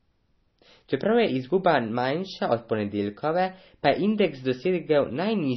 Čeprav je izguba manjša od ponedeljkove, pa je indeks dosegel najnižjo